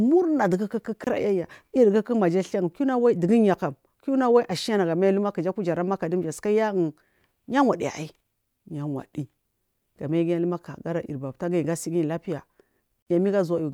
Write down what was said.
murna dugu kuku aiyi gamda kukura iri kuku maja athaju kiu wuna wai kam kulwuna wai kuji kujerar makka ndu mdu asukayu ya wadi aiyi ya wadi ga maiguyu alumaka sala yiri baulaguyi gasiguyi lapiya mingu zulwayu